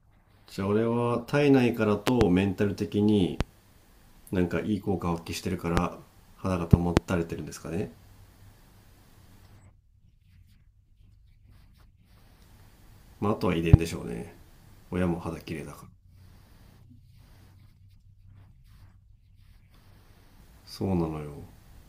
じゃあ俺は体内からとメンタル的になんかいい効果を発揮してるから肌が保たれてるんですかねまああとは遺伝でしょうね親も肌綺麗だからそうなのよ